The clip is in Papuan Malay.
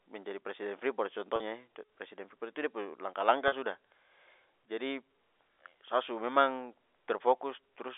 menjadi presiden freeport contohnya e. Presiden freeport itu de pu langkah-langkah sudah. Jadi, sa su memang berfokus trus,